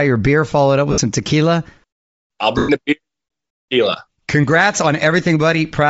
your beer. Follow it up with some tequila. I'll bring the beer. Tequila. Congrats on everything, buddy. Proud